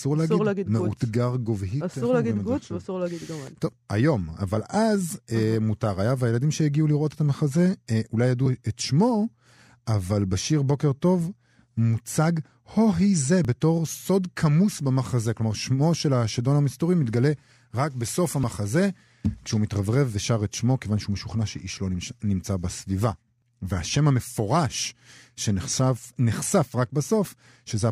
אסור להגיד? אסור להגיד גוץ. מאותגר גובהית? אסור להגיד גוץ ואסור להגיד גמד. טוב, היום, אבל אז אה, מותר היה, והילדים שהגיעו לראות את המחזה אה, אולי ידעו את שמו, אבל בשיר בוקר טוב מוצג הו-היא זה בתור סוד כמוס במחזה. כלומר, שמו של השדון המסתורי מתגלה רק בסוף המחזה. כשהוא מתרברב ושר את שמו, כיוון שהוא משוכנע שאיש לא נמצא בסביבה. והשם המפורש שנחשף נחשף רק בסוף, שזה